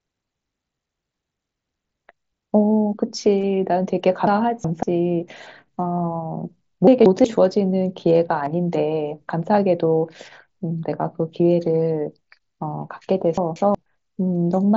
게어 그치 난 되게 감사하지 어 모두에게 주어지는 기회가 아닌데 감사하게도 음, 내가 그 기회를 어, 갖게 돼서 음, 정말